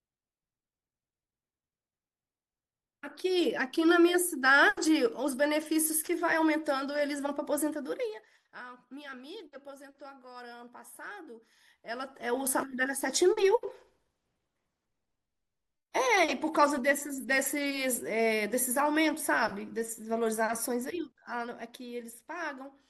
Aqui, aqui na minha cidade, os benefícios que vai aumentando, eles vão para aposentadoria. A minha amiga aposentou agora ano passado, ela, é, o salário dela é 7 mil, né? E por causa desses, desses, é, desses aumentos, sabe? Dessas valorizações aí, a- a que eles pagam.